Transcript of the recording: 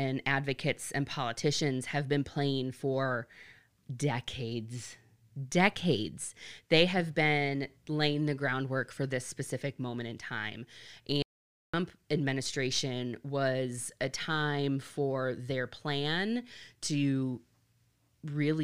advocates and politicians have been playing for decades decades they have been laying the groundwork for this specific moment in time and trump administration was a time for their plan to really